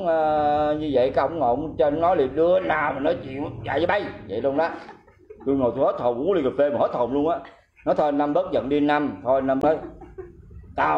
uh, như vậy cái ổng ngồi trên nói liền đứa nào mà nói chuyện chạy với bay vậy luôn đó tôi ngồi tôi hết hồn uống ly cà phê mà hết hồn luôn á nó thôi năm bớt giận đi năm thôi năm nói tao